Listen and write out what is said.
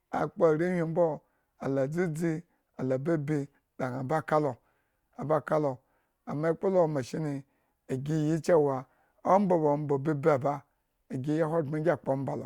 akpo arenwhin mbo la dʒeʒi, la babu da ña ba kalo, aba kalo. Ame kplo la woma shine agyi yi cewa omba ba omba babii ba agyi yi ahogbren gyin akpo omba lo